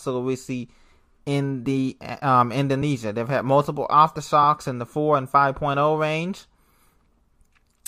Sulawesi in the um, Indonesia. They've had multiple aftershocks in the 4 and 5.0 range,